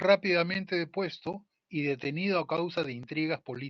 rápidamente depuesto y detenido a causa de intrigas